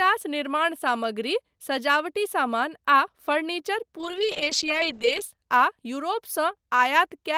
रास निर्माण सामग्री, सजावटी समान आ फर्नीचर पूर्वी एशियाई देश आ यूरोपसँ आयात